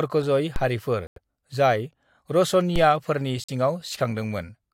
ओरकजई हारिफोर, जाय रोशनिय्याफोरनि सिङाव सिखांदोंमोन,